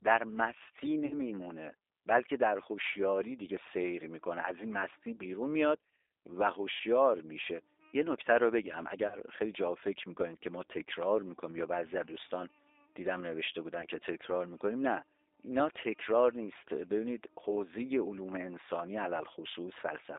در مستی نمیمونه بلکه در هوشیاری دیگه سیر میکنه از این مستی بیرون میاد و هوشیار میشه یه نکته رو بگم اگر خیلی جا فکر میکنید که ما تکرار میکنیم یا بعضی از دوستان دیدم نوشته بودن که تکرار میکنیم نه اینا تکرار نیست ببینید حوزه علوم انسانی علل خصوص فلسفه